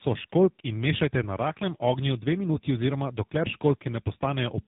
meso školjk in mešajte na rahlem ognju dve minuti oziroma dokler školjke ne postanejo